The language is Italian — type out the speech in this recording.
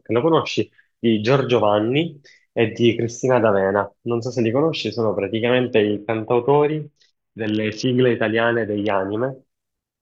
che lo conosci, di Giorgio Vanni e di Cristina D'Avena. Non so se li conosci, sono praticamente i cantautori delle sigle italiane degli anime.